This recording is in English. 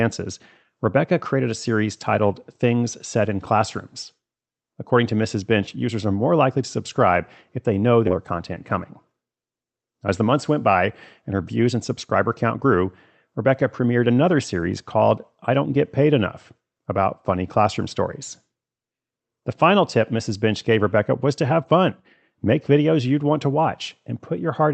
dances, Rebecca created a series titled Things Said in Classrooms. According to Mrs. Bench, users are more likely to subscribe if they know similar content coming. As the months went by and her views and subscriber count grew, Rebecca premiered another series called I Don't Get Paid Enough about funny classroom stories. The final tip Mrs. Bench gave Rebecca was to have fun. Make videos you'd want to watch and put your heart